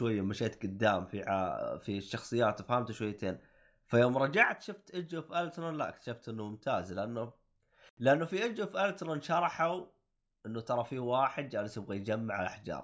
شويه مشيت قدام في ع... في الشخصيات فهمت شويتين فيوم رجعت شفت ايج اوف الترون لا اكتشفت انه ممتاز لانه لانه في ايج اوف الترون شرحوا انه ترى في واحد جالس يبغى يجمع الاحجار